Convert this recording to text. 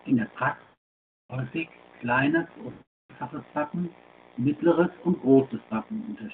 In der Praxis häufig kleines oder einfaches Wappen, mittleres und großes Wappen